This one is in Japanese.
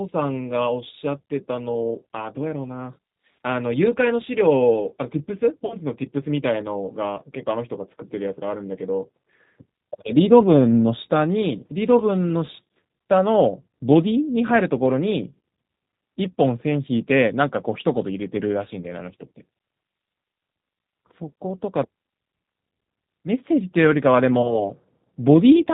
さんがおっしゃってたの、あ、どうやろうな。あの、誘拐の資料、あの、ティップス本日のティップスみたいのが、結構あの人が作ってるやつがあるんだけど、リード文の下に、リード文の下のボディに入るところに、一本線引いて、なんかこう一言入れてるらしいんだよね、あの人って。そことか、メッセージっていうよりかはでも、ボディタ